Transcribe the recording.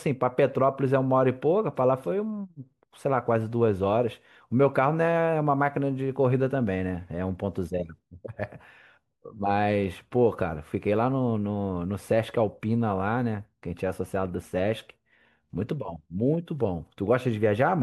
assim, pra Petrópolis é uma hora e pouca, pra lá foi um, sei lá, quase duas horas. O meu carro não é uma máquina de corrida também, né? É um ponto zero. Mas, pô, cara, fiquei lá no, no, no Sesc Alpina lá, né? Que a gente é associado do Sesc. Muito bom, muito bom. Tu gosta de viajar,